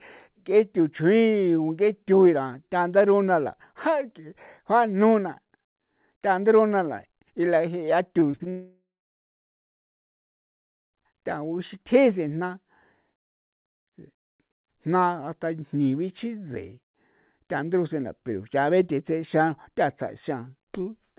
nke'e thuchjuin nk'e tuñira tanda runa la ja ke'e ja nuna jandruna la i la jia'a thu thau thi sithje xijna jna hasta jni bichji tse tanda rusen nthatsan xan